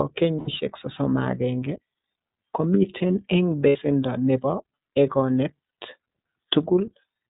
kenyisiek 31 komiten en besendo nebo egonet tugul